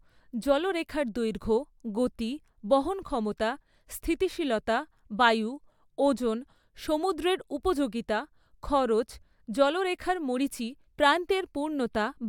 জলরেখার দৈর্ঘ্য, গতি, বহন ক্ষমতা, স্থিতিশীলতা, বায়ু, ওজন, সমুদ্রের উপযোগীতা, খরচ, জলরেখার মরীচি, প্রান্তের পূর্ণতা